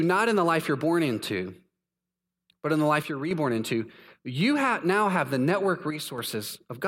not in the life you're born into, but in the life you're reborn into, you have, now have the network resources of